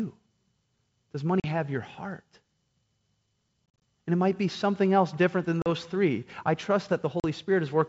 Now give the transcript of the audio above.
Does money have your heart? And it might be something else different than those three. I trust that the Holy Spirit is working